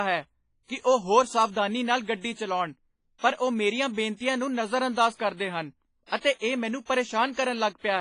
ਹੈ ਕੀ ਉਹ ਹੋਰ ਸਾਵਧਾਨੀ ਨਾਲ ਗੱਡੀ ਚਲਾਉਣ, ਪਰ ਉਹ ਮੇਰੀਆਂ ਬੇਨਤੀਆਂ ਨੂੰ ਨਜ਼ਰਅੰਦਾਜ਼ ਕਰਦੇ ਹਨ, ਅਤੇ ਇਹ ਮੈਨੂੰ ਪਰੇਸ਼ਾਨ ਕਰਨ ਲੱਗ ਪਿਆ